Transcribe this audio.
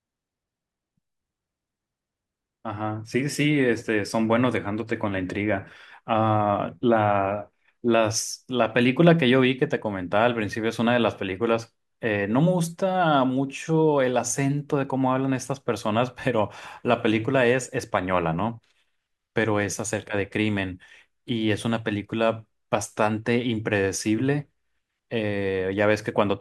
Ajá, sí, sí, este, son buenos dejándote con la intriga. Ah, la, las, la película que yo vi que te comentaba al principio es una de las películas. eh, no me gusta mucho el acento de cómo hablan estas personas, pero la película es española, ¿no? pero es acerca de crimen y es una película bastante impredecible. Eh, ya ves que cuando